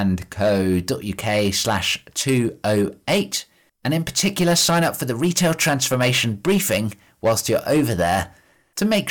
slash 208 and in particular sign up for the retail transformation briefing whilst you're over there to make